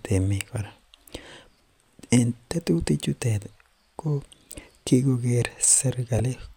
temik kora en tetutichutet ko kikokere serkali